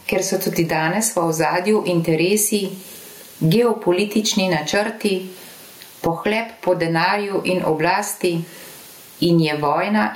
ker so tudi danes v ozadju interesi, geopolitični načrti, pohlep po denarju in oblasti, in je vojna